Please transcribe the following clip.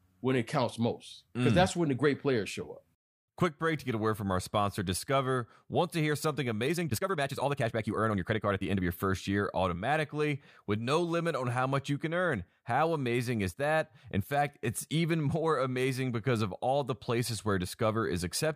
when it counts most. Because mm. that's when the great players show up. Quick break to get a word from our sponsor, Discover. Want to hear something amazing? Discover matches all the cash back you earn on your credit card at the end of your first year automatically with no limit on how much you can earn. How amazing is that? In fact, it's even more amazing because of all the places where Discover is accepted